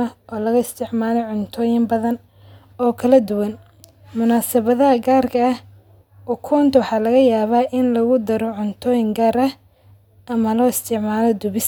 aah oo laga isticmalo cuntoyiin badhan oo kala duwaan. Munasabadadha gaarka aah ukunta waxa lagayawa in lagudaaro cuntoyiin gaar aah ama loo isticmaalo dubista